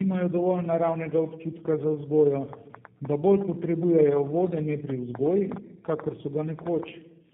nimajo dovolj naravnega občutka za vzgojo, da bolj potrebujejo vodenje pri vzgoji, kakor so ga nekoč?